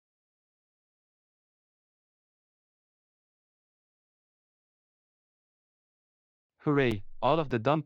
Hooray, all of the dumb